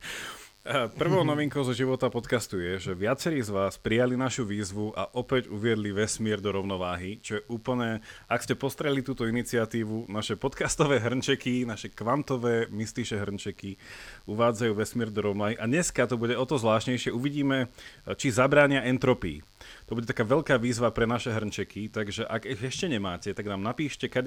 Eh, prvou mhm. novinkou zo života podcastu je, že viacerí z vás prijali našu výzvu a opäť uviedli vesmír do rovnováhy, čo je úplne, ak ste postreli túto iniciatívu, naše podcastové hrnčeky, naše kvantové mystiše hrnčeky uvádzajú vesmír do rovnováhy a dneska to bude o to zvláštnejšie, uvidíme, eh, či zabránia entropii. To bude taká veľká výzva pre naše hrnčeky, takže ak ich ešte nemáte, tak nám napíšte, kade